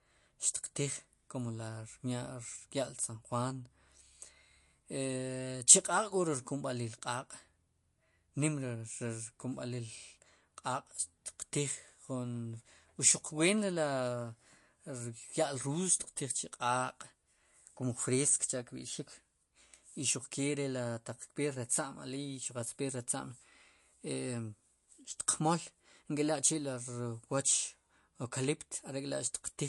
kum li rmya' rya'l sanjuan e cheq'aaq'k'o re rkumb'alil q'aaq' nim re rkumb'alil q'aaq' xtiq tiij jun o xuq ween re la rya'l ruud xtiq tiij chi q'aaq' kum freesk cha'kb'i'xik i xuq ke re ataq kperatza'm aleey xuqatz b'eer ratza'm e xtiq mool la chi' ri rwooch eukalip are'k'la' xtiq tiij